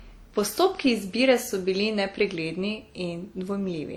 Postopki izbire so bili nepregledni in dvomljivi.